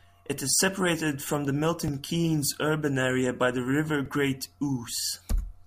It is separated from the Milton Keynes urban area by the River Great Ouse.